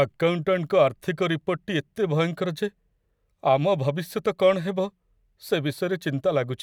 ଆକାଉଣ୍ଟାଣ୍ଟଙ୍କ ଆର୍ଥିକ ରିପୋର୍ଟଟି ଏତେ ଭୟଙ୍କର ଯେ ଆମ ଭବିଷ୍ୟତ କ'ଣ ହେବ, ସେ ବିଷୟରେ ଚିନ୍ତା ଲାଗୁଛି।